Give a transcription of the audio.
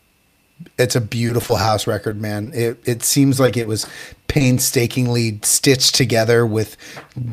it's a beautiful house record man it, it seems like it was painstakingly stitched together with